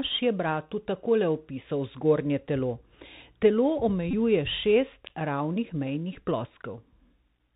je bratu takole opisal zgornje telo: "Telo omejuje šest ravnih mejnih ploskev.